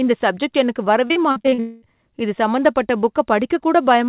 இந்த சப்ஜெக்ட் எனக்கு வரவே மாட்டேங்குது. இது சம்பந்தப்பட்ட புக்க படிக்க கூட பயமா